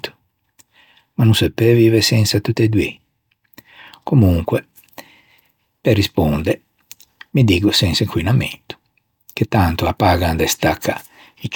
Ma no se peu vive sensa tutti doî? Comunque, pe risponde, mi diggo sensa inquinamento che tanto â pagan de stacca i